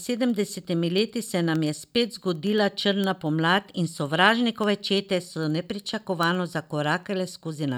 sedemdesetimi leti se nam je spet zgodila črna pomlad in sovražnikove čete so nepričakovano zakorakale skozi